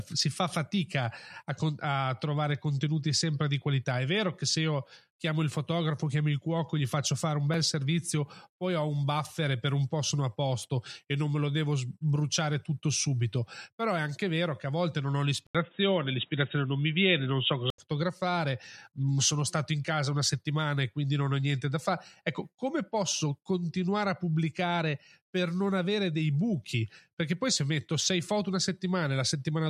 si fa fatica a, a, trovare contenuti sempre di qualità. È vero che se io chiamo il fotografo, chiamo il cuoco, gli faccio fare un bel servizio, poi ho un buffer e per un po' sono a posto e non me lo devo bruciare tutto subito. Però è anche vero che a volte non ho l'ispirazione, l'ispirazione non mi viene, non so cosa fotografare, mm, sono stato in casa una settimana e quindi non ho niente da fare. Ecco, come posso continuare a pubblicare per non avere dei buchi, perché poi se metto sei foto una settimana e la settimana